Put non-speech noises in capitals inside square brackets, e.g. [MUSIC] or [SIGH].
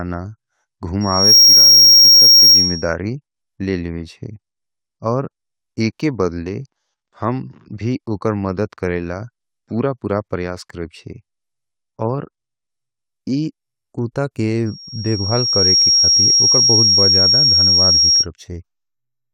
खाना, घुमावे, फिरावे, इस सब के जिम्मेदारी ले लेगे हैं। और एक के बदले हम भी उकर मदद करेला पूरा पूरा परियास करेगे हैं, और [HESITATION] इस कुता के देखभाल करे के खाथी उकर बहुत बहुत ज़्यादा धन्यवाद भी करेगे हैं।